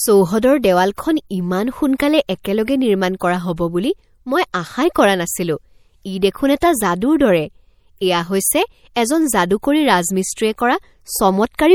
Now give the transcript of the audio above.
চৌহদৰ দেৱালখন ইমান সোনকালে একেলগে নিৰ্মাণ কৰা হ'ব বুলি মই আশাই কৰা নাছিলোঁ ই দেখোন এটা যাদুৰ দৰে! এয়া হৈছে এজন যাদুকৰী ৰাজমিস্ত্ৰীয়ে কৰা চমৎকাৰী